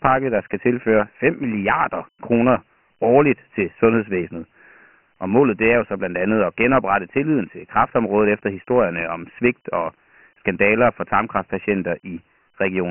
der skal tilføre 5 milliarder kroner årligt til sundhedsvæsenet. Og målet det er jo så blandt andet at genoprette tilliden til kraftområdet efter historierne om svigt og skandaler for tarmkraftpatienter i Region